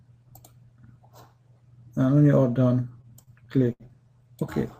and when you are done click ok